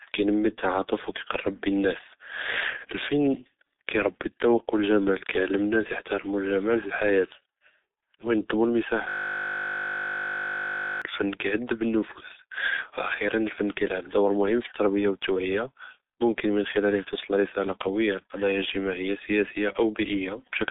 כִינמִי אלתַעאטוּף ו כִיקּרֵב בין אלנאס. אלפַן כירבּי אלזוּק ו אלג'מאל, כיעללֵם אלנאס יְחֻתרמו אלג'מאל פי אלחייאה, ו ינזמו אלמסاحات, אלפַן כיהדזב אלנֻפוס. ו אֻח'ירָן, אלפַן כיעַלֵבּ דור מֻهم פי אלתרביה ו אלתוַעיה, ימקּן מן חֻלּלו תוּסַל רִיסָאלַה קַוִיה לִקַדַאיָה אִג'תִמאעיה, סיאסה אוא בִי'איה בשִכּל